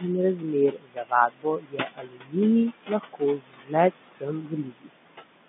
in razmer za vadbo je Aluminij lahko zgled vsem v ligi.